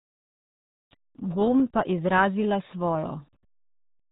Bom pa izrazila svojo!